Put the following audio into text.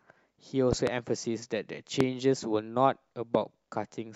he also emphasised that the changes were not about cutting